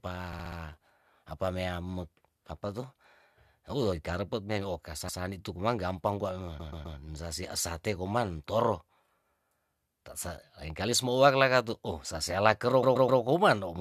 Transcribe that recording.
pa apamea mot apato woo ikareput mo okasali komang gampang kwa nisasea sate koman toro tase lengkali somuowak le katu sasea laker okuman